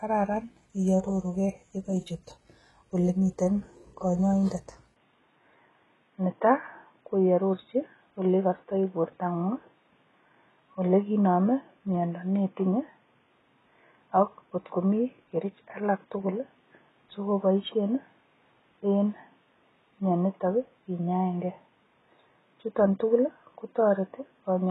kararan iororu gee yon kerichut ole miten konyoindet, netai ko iororji ole ikostoi borto ngung ole kiinome miondo neitinyee ak kotko mii kerich alak tukul lii chekoiboishen en mioniton nii inyaen gee, chuton tukul lii kotoreti